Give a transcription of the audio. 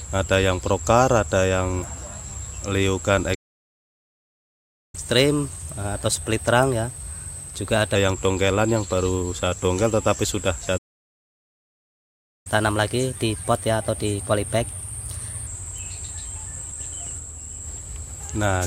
Ada yang prokar, ada yang liukan ekstrim eh, atau split rang ya juga ada yang dongkelan yang baru saya dongkel tetapi sudah saya tanam lagi di pot ya atau di polybag nah